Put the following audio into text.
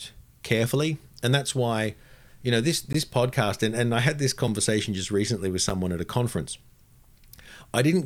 carefully, and that's why you know this this podcast and, and i had this conversation just recently with someone at a conference i didn't